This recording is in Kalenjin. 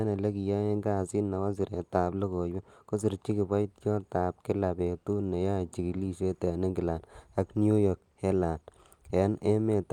ele kiyai kasit nebo siretab logoiwek, kosirchi kiboityo ab kila betut, ne yoe chigilisiet en England ak New York Herald en emetab